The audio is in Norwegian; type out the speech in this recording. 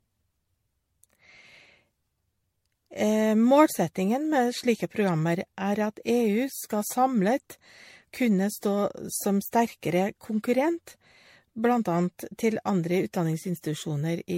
Målsettingen med slike programmer er at EU skal samlet kunne stå som sterkere konkurrent blant annet til andre utdanningsinstitusjoner i